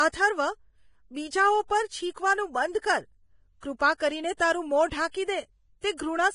અથર્વ બીજાઓ પર છીંકવાનું બંધ કર. કૃપા કરીને તારું મોં ઢાંકી દે. તે ઘૃણાસ્પદ